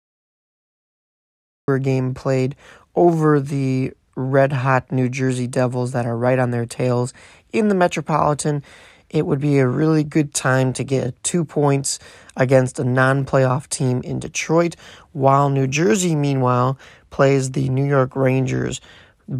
fewer game played over the red hot New Jersey Devils that are right on their tails in the Metropolitan. It would be a really good time to get two points against a non playoff team in Detroit, while New Jersey, meanwhile, plays the New York Rangers.